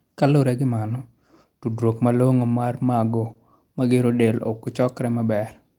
kaluwore gi mano, tudruok malong'o mar mago magero del ok chokre maber.